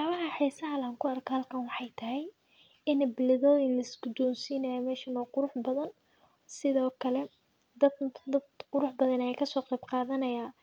Waxyaabaha xisaalaan ku arkaalka waxay tahay inay bilood in isku doon si inay meeshan oo qurux badan, sidoo kale dadh dadh qurux badan ay ka soo qayb qaadanaya